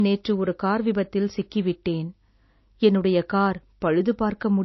நேற்று ஒரு கார் விபத்தில் சிக்கி விட்டேன், என்னுடைய கார் பழுதுபார்க்க